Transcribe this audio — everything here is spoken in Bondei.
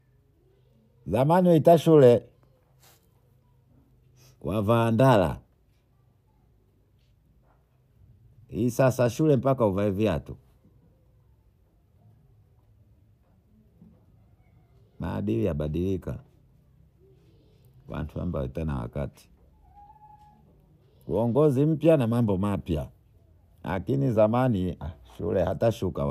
Zamani waitashule wavaa ndala ihi sasa shule mbaka uvae viatu màdili yabadilika. Maboyamepitwa na wakati uongozi mpya na mambo mapya lakini zamani shule hats shuka